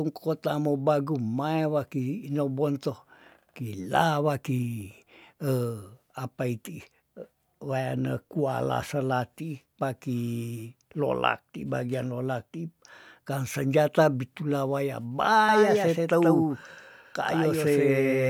kotamobagu mae wakihi inobonto kila waki apa itiih e weane kuala selatiih paki lolak di bagian lolak tip kan senjata bitula wayam baya se teu kayo se